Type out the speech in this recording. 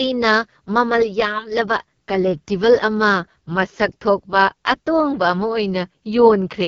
ꯑꯩꯅ ꯃꯃꯜ ꯌꯥꯝꯂꯕ ꯀꯜꯂꯦꯛꯇꯤꯕꯜ ꯑꯃ ꯃꯁꯛ ꯊꯣꯛꯄ ꯑꯇꯣꯡꯕ ꯑꯃ ꯑꯣꯏꯅ ꯌꯣꯟꯈ꯭ꯔꯦ꯫